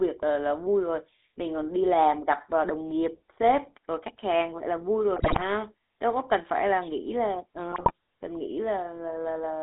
việc là, là vui rồi mình còn đi làm gặp à, đồng nghiệp sếp rồi khách hàng vậy là vui rồi bà ha đâu có cần phải là nghĩ là ờ, cần nghĩ là là là, là